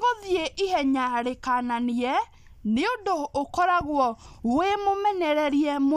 gũthĩĩ ihenya rĩkananie nĩũndũ ũkoragwo wĩ mũmenererie